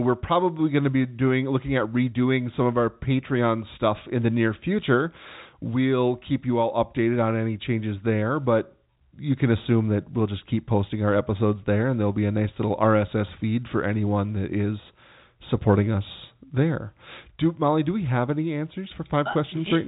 we're probably going to be doing looking at redoing some of our Patreon stuff in the near future. We'll keep you all updated on any changes there, but you can assume that we'll just keep posting our episodes there and there'll be a nice little RSS feed for anyone that is supporting us there. Do Molly, do we have any answers for five uh, questions right